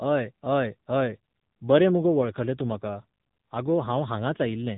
अय, अय, अय, बरें मुगो वळखलें तूं म्हाका. आगो, हांव हांगांच आयिल्लें